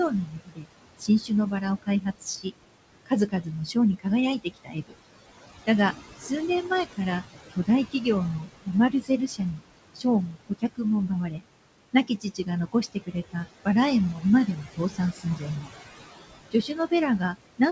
うな指で新種のバラを開発し、数々の賞に輝いてきたエブ。だが、数年前から巨大企業のラマルゼル社に賞も顧客も奪われ、亡き父が残してくれたバラ園も今では倒産寸前に。助手のベラが何とか